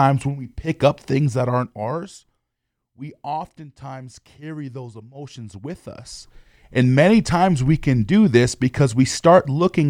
times when we pick up things that aren't ours, we oftentimes carry those emotions with us. And many times we can do this because we start looking